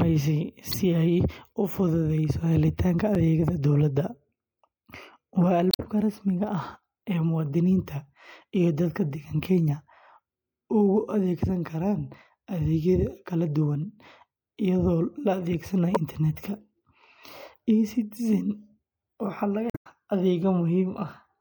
si ay u fududeyso helitaanka adeegyada dowladda. Waa albaabka rasmiga ah ee muwaadiniinta iyo dadka deggen Kenya uga adeegsan karaan adeegyo kala duwan iyadoo la adeegsanayo internetka. e-Citizen waxaa laga helaa adeegyo muhiim ah